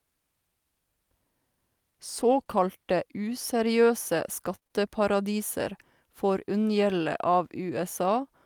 Såkalte useriøse skatteparadiser får unngjelde av USA